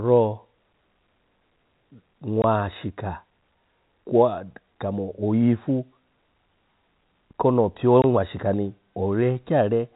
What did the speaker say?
oro, nwashika kwa kamo oyifu kono opyo nwashika ni ore kya re,